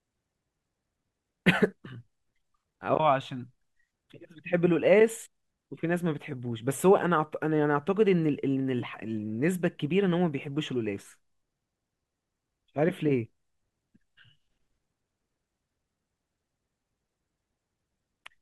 اهو عشان في ناس بتحب القلقاس وفي ناس ما بتحبوش بس هو انا أعت... انا يعني اعتقد ان ال... ان ال... النسبة الكبيرة ان هم ما بيحبوش القلقاس مش عارف ليه